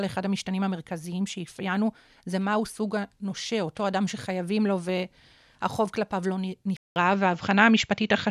אחד המשתנים המרכזיים שאפיינו זה מהו סוג הנושה, אותו אדם שחייבים לו ו... החוב כלפיו לא נפרע, וההבחנה המשפטית